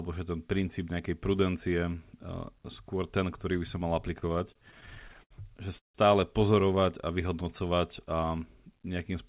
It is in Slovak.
že ten princíp nejakej prudencie e, skôr ten, ktorý by sa mal aplikovať, že stále pozorovať a vyhodnocovať a nejakým